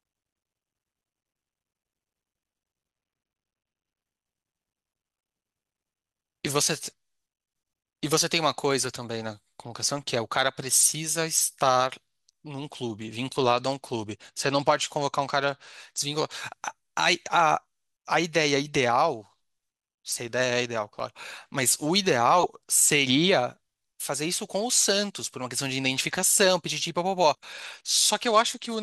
E você. E você tem uma coisa também na convocação, que é o cara precisa estar num clube, vinculado a um clube. Você não pode convocar um cara desvinculado. A, a, a ideia ideal, se a ideia é ideal, claro, mas o ideal seria fazer isso com o Santos, por uma questão de identificação, pedir papapó. Só que eu acho que o